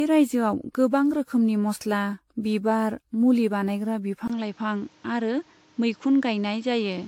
रायजोआव गोबां रोखोमनि मस्ला, बिबार, मुलि बानायग्रा बिफां लाइफां आरो मैखुन गायनाय जायो।